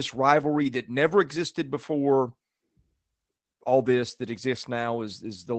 this rivalry that never existed before, all this that exists now is is the